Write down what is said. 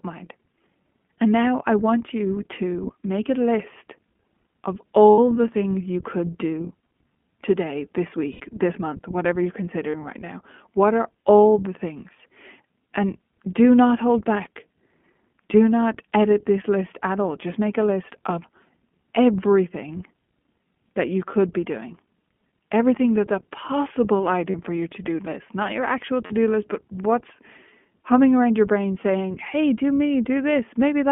mind. And now I want you to make a list of all the things you could do today, this week, this month, whatever you're considering right now. What are all the things? And do not hold back. Do not edit this list at all. Just make a list of everything that you could be doing. Everything that's a possible item for your to do list. Not your actual to do list, but what's humming around your brain saying, hey, do me, do this, maybe